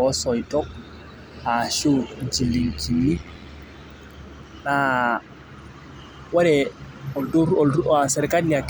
soitok aashu nchilinkini, naa ore sirkali